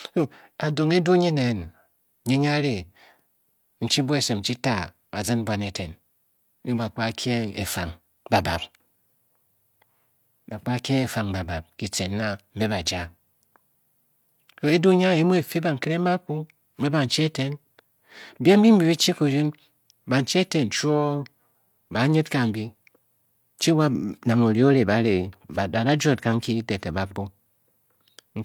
Azong edu nyi nen. nyi nyi a ri. ndu bua esim n-chi ta azin buan eten nyi ba kwu ba kier efeng babab kitchen nna mbe ba jia. edu nyi aanyi e mu xen fii bakire mbe akwu mbe ba chi eten Biem mbi nyi chi kurun banchi eten chuoo ba a-nyid kanbi chi wa nang ori ori ba da-jwo kanki te te ba-kpo.